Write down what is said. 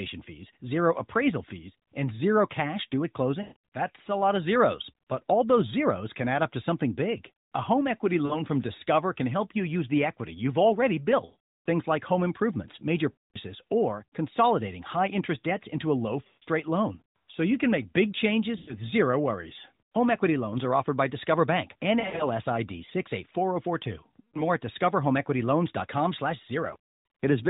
fees, zero appraisal fees, and zero cash due at closing? That's a lot of zeros, but all those zeros can add up to something big. A home equity loan from Discover can help you use the equity you've already built things like home improvements, major purchases, or consolidating high interest debts into a low fixed rate loan. So you can make big changes with zero worries. Home equity loans are offered by Discover Bank, NMLS ID 684042. at discoverhomeequityloans.com slash zero. It has